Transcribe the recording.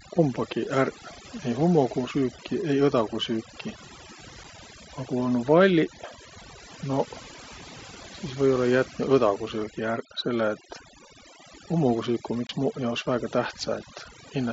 kumbagi ärq, ei hummogusüüki, ei õdagusüüki. A ku olnuq valliq, noq, sis või-ollaq jätnüq õdagusöögi ärq, selle et hummogusüük um iks muq jaos väega tähtsä, et hinnäst